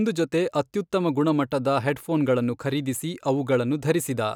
ಒಂದು ಜೊತೆ ಅತ್ಯುತ್ತಮ ಗುಣಮಟ್ಟದ ಹೆಡ್ಫೋನ್ಗಳನ್ನು ಖರೀದಿಸಿ, ಅವುಗಳನ್ನು ಧರಿಸಿದ.